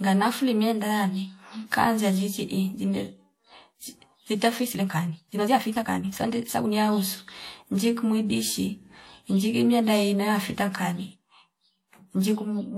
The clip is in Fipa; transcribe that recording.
ngana fuli miyendani nkanzia chichiii linge zi zitafyei sile nkhani zino ziyafita khani sandi sabuni ya uso njiku mwidishi injiki myanda ina fita nkhani njiku muum